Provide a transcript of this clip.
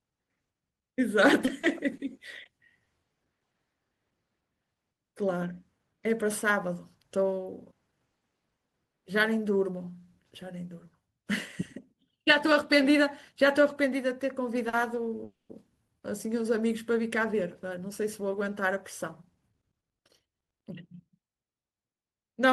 Exato. Claro. É para sábado. Estou Já nem durmo, já nem durmo. Já estou arrependida, já estou arrependida de ter convidado assim uns amigos para vir cá ver. Ah, Não sei se vou aguentar a pressão. Não,